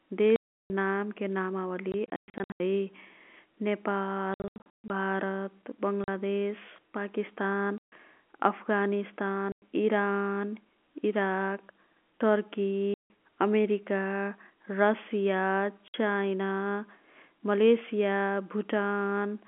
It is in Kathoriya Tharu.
देशके नामके नामावलीय ऐसन है Nepal, Bharat, Bangladesh, Pakistan, Afghanistan, Iran, Iraq, Turkey, America, Russia, China, Malaysia, Bhutan,